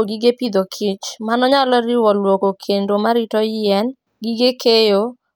gige pidhokich. Mano nyalo riwo lwoko kendo marito yien, gige keyo,